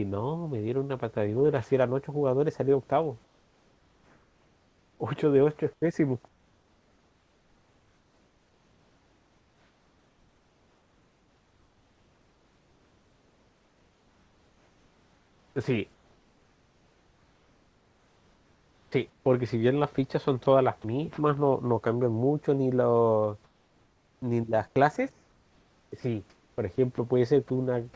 no, me dieron una patadura, si eran ocho jugadores, salió octavo. Ocho de ocho es pésimo. Sí, sí, porque si bien las fichas son todas las mismas, no, no cambian mucho ni los, ni las clases. Sí, por ejemplo, puede ser que una